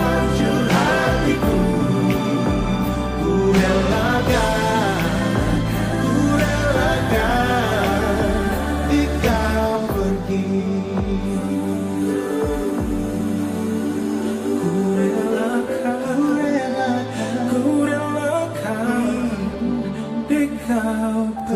now.